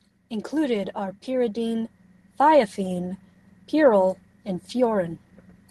Included are pyridine, thiophene, pyrrole, and furan.